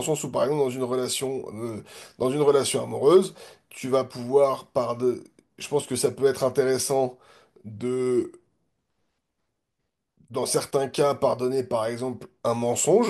sens où, par exemple, dans une relation, euh, dans une relation amoureuse, tu vas pouvoir pardonner... Je pense que ça peut être intéressant de, dans certains cas, pardonner, par exemple, un mensonge.